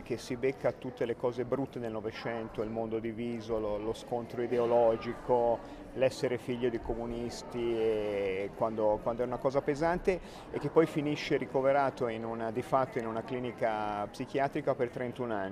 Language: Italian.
che, si becca tutte le cose brutte del Novecento, il mondo diviso, lo, lo scontro ideologico, l'essere figlio di comunisti quando, quando, è una cosa pesante e che poi finisce ricoverato una, di fatto in una clinica psichiatrica per 31 anni